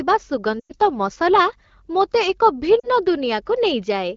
ଥିବା ସୁଗନ୍ଧିତ ମସଲା ମୋତେ ଏକ ଭିନ୍ନ ଦୁନିଆକୁ ନେଇଯାଏ।